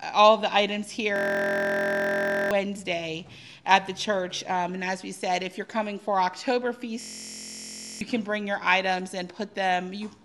all of the items here Wednesday at the church. Um, and as we said, if you're coming for October Feast you can bring your items and put them, you